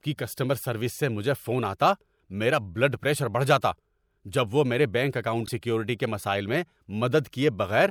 کی customer service سے مجھے فون آتا، میرا بلڈ پریشر بڑھ جاتا جب وہ میرے بینک اکاؤنٹ سیکیورٹی کے مسائل میں مدد کیے بغیر